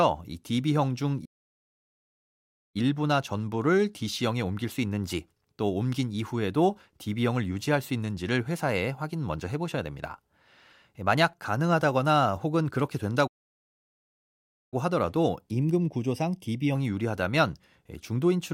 이 DB형 중 일부나 전부를 DC형에 옮길 수 있는지 또 옮긴 이후에도 DB형을 유지할 수 있는지를 회사에 확인 먼저 해보셔야 됩니다. 예, 만약 가능하다거나 혹은 그렇게 된다고 하더라도 임금 구조상 DB형이 유리하다면 예, 중도 인출을